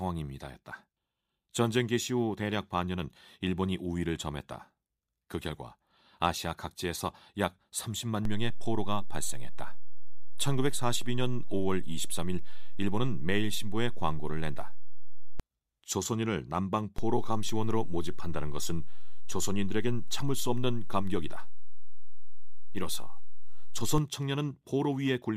상황입니다였다. 전쟁 개시 후 대략 반년은 일본이 우위를 점했다. 그 결과 아시아 각지에서 약 30만 명의 포로가 발생했다. 1942년 5월 23일 일본은 매일신보에 광고를 낸다. 조선인을 남방 포로 감시원으로 모집한다는 것은 조선인들에겐 참을 수 없는 감격이다. 이로써 조선 청년은 포로 위에